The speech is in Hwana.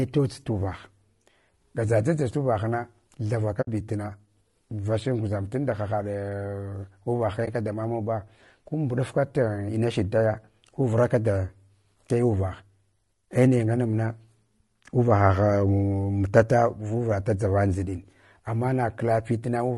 to dʒ twah, gaʒa dʒadʒach tuvahna thavaka buna vach anguʒam tunda hahaɗuvah kaya kada mamuba, ku mbuɗafka inashiɗe taya ku vunaka tayu vah ei naya ngana, muna uwahagha muta ta guvura da zava nʒaɗin. Ama nakla fitna